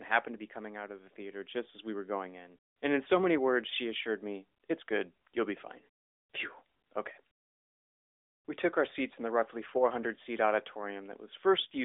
happened to be coming out of the theater just as we were going in, and in so many words, she assured me, It's good, you'll be fine. Phew, okay. We took our seats in the roughly 400 seat auditorium that was first